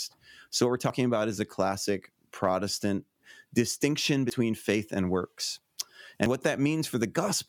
So, what we're talking about is a classic Protestant distinction between faith and works. And what that means for the gospel